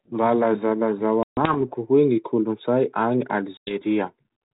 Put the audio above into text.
Mba lazalazao agnamiko hoe ny kolotsay any Alzeria?